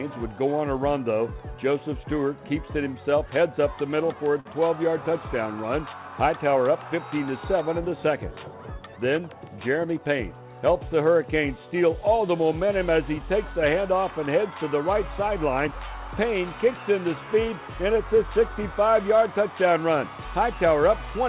would go on a run, though. Joseph Stewart keeps it himself, heads up the middle for a 12-yard touchdown run. Hightower up 15 to 7 in the second. Then Jeremy Payne helps the Hurricanes steal all the momentum as he takes the handoff and heads to the right sideline. Payne kicks into speed, and it's a 65-yard touchdown run. Hightower up 22